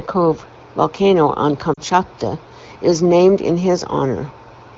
Volcano on Kamchatka is named in his honour.